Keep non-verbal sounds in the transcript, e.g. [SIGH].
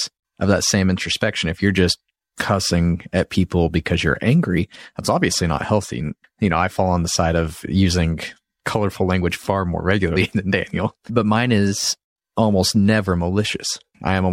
of that same introspection. If you're just cussing at people because you're angry, that's obviously not healthy. You know, I fall on the side of using colorful language far more regularly [LAUGHS] than Daniel, but mine is almost never malicious. I am